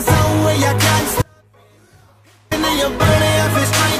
zone where you can't Hitting in your body, I feel straight